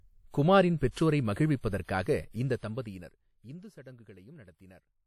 குமாரின் பெற்றோரை மகிழ்விப்பதற்காக இந்த தம்பதியினர் இந்து சடங்குகளையும் நடத்தினர்.